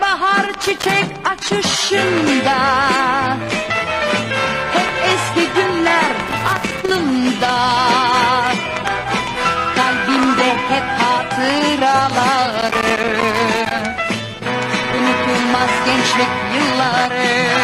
uçuşunda Hep eski günler aklımda Kalbimde hep hatıraları Unutulmaz gençlik yılları